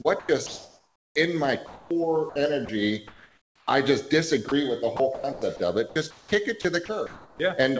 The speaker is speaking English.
what just in my core energy, I just disagree with the whole concept of it. Just kick it to the curb, yeah, and